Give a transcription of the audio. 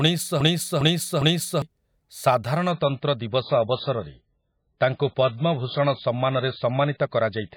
ସାଧାରଣତନ୍ତ୍ର ଦିବସ ଅବସରରେ, ତାଙ୍କୁ ପଦ୍ମଭୂଷଣ ସମ୍ମାନରେ ସମ୍ମାନିତ କରାଯାଇଥିଲା